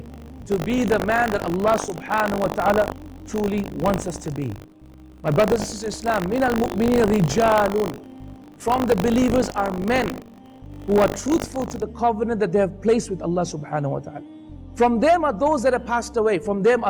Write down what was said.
to be the man that Allah subhanahu wa ta'ala truly wants us to be. My brothers and sisters Islam, min al mu'minin rijalun. From the believers are men who are truthful to the covenant that they have placed with Allah subhanahu wa ta'ala. From them are those that have passed away, from them are